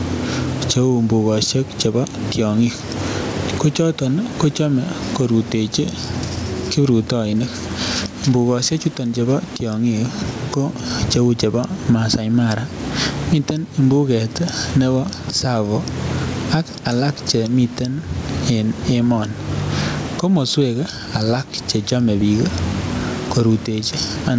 che uu mbugoshek chebo tiongik ko choton kochome koruteji kiprutounik. Mbugoshek chuton chubo tiongik kouu chebo Maasai mara miten mhuget nebo Tsavo ak alak chemiten en emoni. Komoswek alak chechome biik koruteji